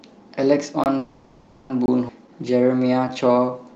Alex Ong Boon Jeremiah Choy